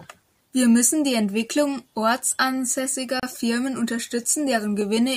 Wir müssen die Entwicklung ortsansässiger Firmen unterstützen, deren Gewinne